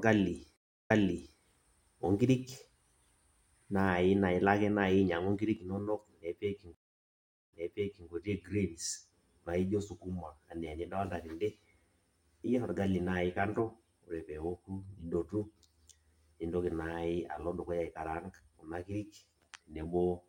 orgali, onkirik, naai naa ilo ake naai ainyiang'u inkirik inonok, nipik inkuti[cs[greens naijo sukuma enaa enidolta teen'de, niyier orgali naaji kando, oore pee eoku nidotu. Nintoki aalo dukuya aikaarank inaduo